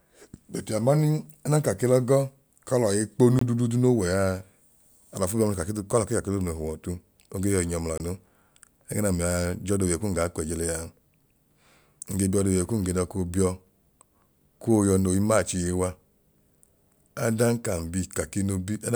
But amanin odan ka ke l'ọgọ u kọlọ eikponu duduudu no wẹ aa alọfu biyọ ml'ikaki doodu kọlọk'ikaki doodu noo huọ ọtu ogee yọi nyọ mlanu ẹgẹ n'aami a j'ọdo w'iye kum gaa kwẹji lẹaa nge bi ọdoo w'iye kum nge dọọ ko biyọ koo yọ noi match iiwa. Adan kan bi ikaki nobi adan